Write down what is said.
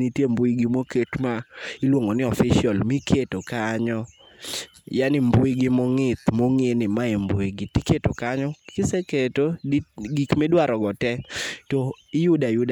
nitie mbuigi moket ma iluongo ni official miketo kanyo yani mbuigi mong'ith mong'e ni mae e mbuigi tiketo kanyo kiseketo gik midwarogo te to iyudo ayuda